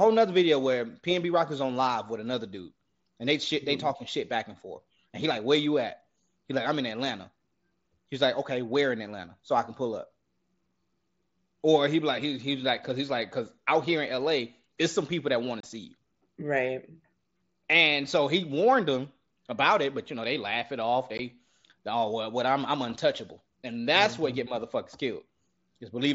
whole nother video where PNB Rock is on live with another dude, and they shit, they mm-hmm. talking shit back and forth. And he like, where you at? He like, I'm in Atlanta. He's like, okay, where in Atlanta? So I can pull up. Or he like, he, he's like, cause he's like, cause out here in LA, it's some people that want to see you. Right. And so he warned them about it, but you know, they laugh it off. They, oh, what, what I'm, I'm untouchable. And that's mm-hmm. what get motherfuckers killed is believing